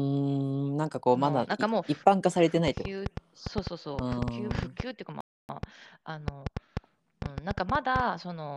んなんかこうまだなんかもう一般化されてないってことそうそうそう普及普及っていうかまああの、うん、なんかまだその